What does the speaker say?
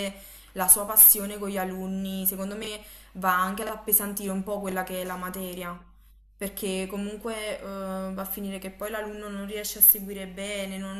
la sua passione con gli alunni, secondo me va anche ad appesantire un po' quella che è la materia. Perché comunque eh, va a finire che poi l'alunno non riesce a seguire bene, non